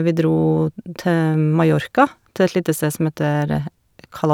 Vi dro til Mallorca, til et lite sted som heter Cala